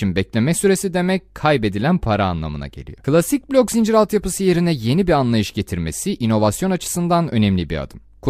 için bekleme süresi demek kaybedilen para anlamına geliyor. Klasik blok zincir altyapısı yerine yeni bir anlayış getirmesi inovasyon açısından önemli bir adım.